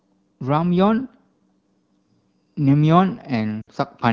Ramyeon Naengmyeon and Saag